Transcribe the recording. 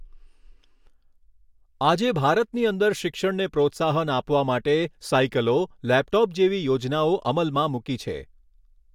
આજે ભારતની અંદર શિક્ષણને પ્રોત્સાહન આપવા માટે સાઇકલો લૅપટૉપ જેવી યોજનાઓ અમલમાં મૂકી છે